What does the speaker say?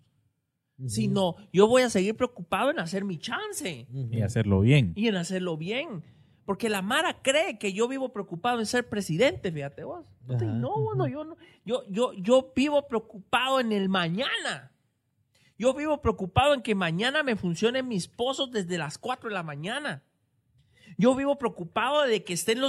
Sino yo voy a seguir preocupado en hacer mi chance. Y hacerlo bien. Y en hacerlo bien. Porque la Mara cree que yo vivo preocupado en ser presidente, fíjate vos. No, no, bueno, yo, yo, yo vivo preocupado en el mañana. Yo vivo preocupado en que mañana me funcionen mis pozos desde las 4 de la mañana. Yo vivo preocupado de que estén los